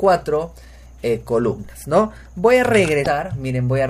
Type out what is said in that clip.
4 eh, columnas, ¿no? Voy a regresar, miren, voy a